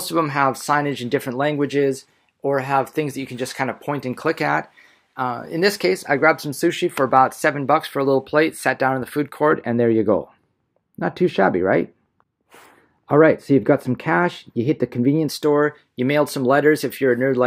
of them have signage in different languages or have things that you can just kind of point and click at. Uh, in this case, I grabbed some sushi for about seven bucks for a little plate, sat down in the food court, and there you go. Not too shabby, right? All right, so you've got some cash, you hit the convenience store, you mailed some letters if you're a nerd